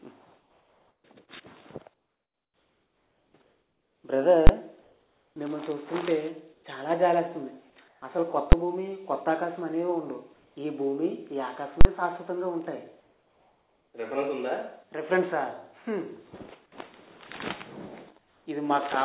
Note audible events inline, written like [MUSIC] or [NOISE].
[LAUGHS] brother మిమ్మల్ని చూస్తుంటే చాలా జాలేస్తుంది అసలు కొత్త భూమి కొత్త ఆకాశం అనేవి ఉండవు ఈ భూమి ఈ ఆకాశమే శాశ్వతంగా ఉంటాయి రిఫరెన్స్ ఉందా రిఫరెన్సా ఇది మా